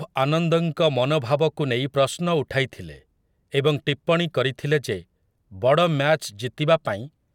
ଆନନ୍ଦଙ୍କ ମନୋଭାବକୁ ନେଇ ପ୍ରଶ୍ନ ଉଠାଇଥିଲେ ଏବଂ ଟିପ୍ପଣୀ କରିଥିଲେ ଯେ ବଡ଼ ମ୍ୟାଚ୍ ଜିତିବା ପାଇଁ